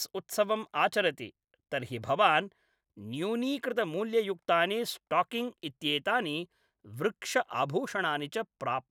उत्सवम् आचरति तर्हि भवान् न्यूनीकृतमूल्ययुक्तानि स्टाकिङ् इत्येतानि वृक्ष आभूषणानि च